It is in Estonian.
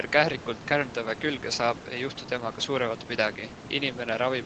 kährikult kärntõve külge saab, ei juhtu temaga suuremat midagi - inimene ravib